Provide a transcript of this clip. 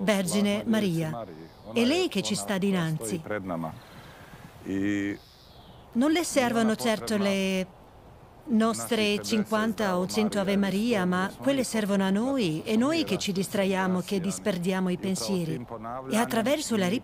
Vergine Maria. È lei che ci sta dinanzi. Non le servono certo le nostre 50 o 100 Ave Maria, ma quelle servono a noi, è noi che ci distraiamo, che disperdiamo i pensieri. È attraverso la